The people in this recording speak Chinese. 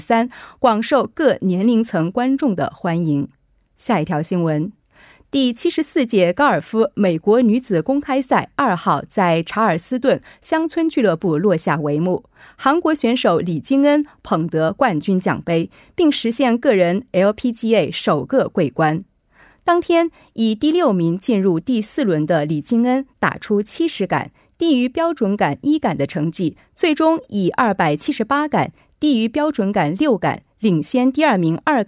三，广受各年龄层观众的欢迎。下一条新闻：第七十四届高尔夫美国女子公开赛二号在查尔斯顿乡村俱乐部落下帷幕，韩国选手李金恩捧得冠军奖杯，并实现个人 LPGA 首个桂冠。当天以第六名进入第四轮的李金恩打出七十杆，低于标准杆一杆的成绩，最终以二百七十八杆低于标准杆六杆，领先第二名二